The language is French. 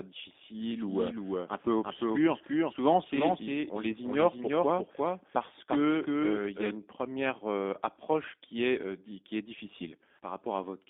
difficiles ou euh, un peu obscurs. Souvent c'est on les ignore pourquoi parce que euh, il y a une première euh, approche qui est euh, qui est difficile par rapport à votre